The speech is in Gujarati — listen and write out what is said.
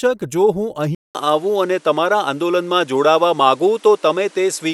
જો હું અહીંયાં આવું અને તમારા આંદોલનમાં જોડાવા માંગુ તો તમે તે